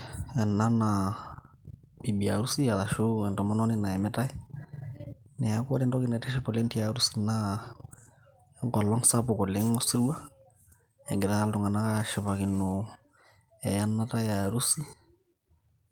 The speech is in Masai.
ena naa bibi harusi ashu entomononi nayamitae neeku ore entoki naitiship oleng tiarusi naa enkolong sapuk oleng osirua egira iltung'anak ashipakino eyenata earusi